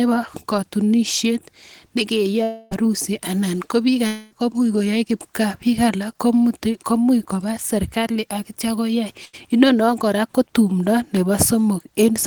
nebo katunisiet, ne keyoe harusi anan ko biik kobui koyoe kipkaa, biik alak ko muti, ko muy koba serikali akityo koyai, inonon kora ko tumdo nebo somok en